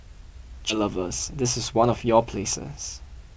lovers this is one of your places